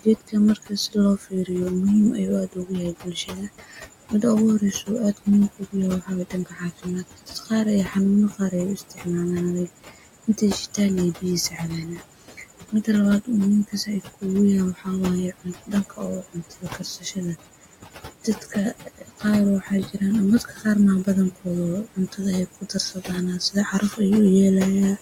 Gedkan marki i lofiriyo muhim ayuu ad uguleyahay bulshada. Midka uguhireyso ad muhimka ugu yoho waxaa waye danka cafimadka, dadka qar ayaa xanunyo qar u isticmalana like inti ay shitan ay biyahisa cabanah. Mida lawad uu adka muhim uguyaho waxa waye danka cunta karsashada dadka qar waxaa jiran ama dadka qar maaha badankoda ba cuntada ayey kudarsadanah si craf ayuu uyelaya